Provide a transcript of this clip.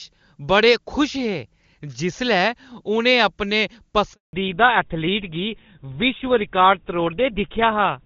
बड़े खुश हे जिसलै उʼनें अपने पसंदीदा एथलीट गी विश्व रिकार्ड त्रोड़दे दिक्खेआ हा।